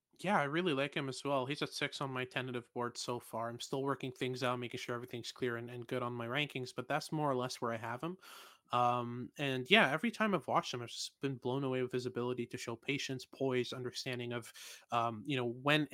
Yeah, I really like him as well. He's at six on my tentative board so far. I'm still working things out, making sure everything's clear and, and good on my rankings, but that's more or less where I have him. Um, and yeah, every time I've watched him, I've just been blown away with his ability to show patience, poise, understanding of, um, you know, when